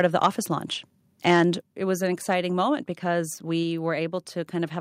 of the office launch. And it was an exciting moment because we were able to kind of have